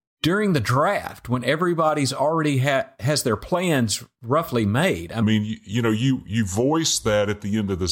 during the draft when everybody's already ha- has their plans roughly made? I mean, you, you know, you you voice that at the end of the